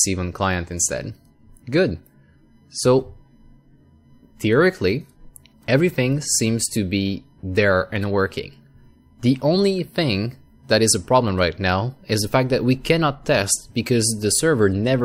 receive on client instead. Good. So theoretically, everything seems to be there and working. The only thing that is a problem right now is the fact that we cannot test because the server never